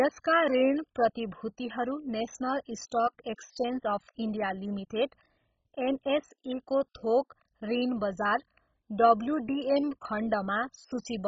यसका ऋण प्रतिभूतिहरू national stock exchange of India limited, एनएसईको थोक ऋण बजार डब्ल्युडिएम खण्डमा सूचीबद्ध